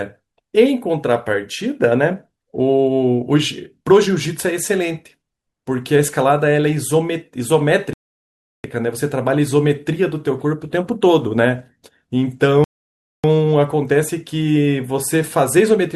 é. Em contrapartida, né, o, o, ji- pro jiu-jitsu é excelente, porque a escalada ela é isome- isométrica, né? Você trabalha a isometria do teu corpo o tempo todo, né? Então acontece que você fazer isometria